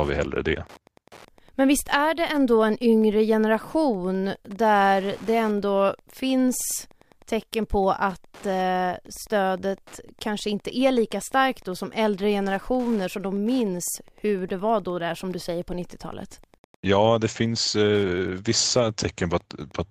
vi hellre det. Men visst är det ändå en yngre generation där det ändå finns tecken på att eh, stödet kanske inte är lika starkt då som äldre generationer som då minns hur det var då där som du säger på 90-talet? Ja, det finns eh, vissa tecken på att, på att,